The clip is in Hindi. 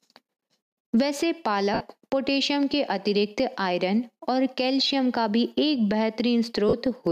वैसे पालक पोटेशियम के अतिरिक्त आयरन और कैल्शियम का भी एक बेहतरीन स्रोत